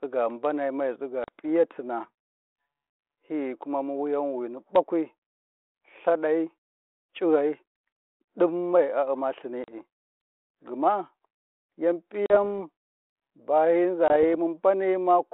tsiga mbanai mai tsiga p’iyatina hyi kumanu wuyanwini ɓakwi, Lthaɗai, C’ighai ɗin mai U-U’mma Lthini gma yan P’iyan ba hyi nzayimu mbanai, ma